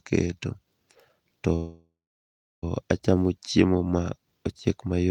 taketo to achamo chiemo ma ochiek mayom,